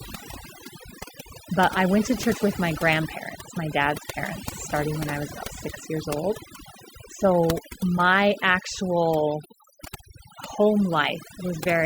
But I went to church with my grandparents, my dad's parents, starting when I was about six years old. So, my actual home life was